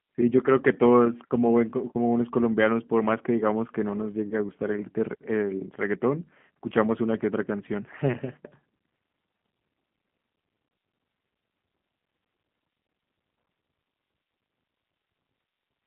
Sí, yo creo que todos, como, buen, co- como buenos colombianos, por más que digamos que no nos llegue a gustar el, que- el reggaetón, escuchamos una que otra canción.